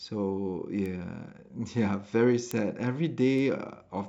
so ya ya very sad everyday of